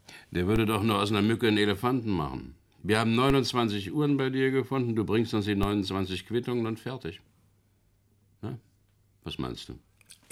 Der würde doch nur aus einer Mücke einen Elefanten machen. Wir haben 29 Uhren bei dir gefunden, du bringst uns die 29 Quittungen und fertig. Was meinst du?